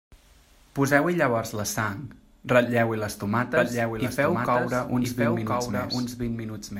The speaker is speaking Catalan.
Poseu-hi llavors la sang, ratlleu-hi les tomates i feu-ho coure uns vint minuts més.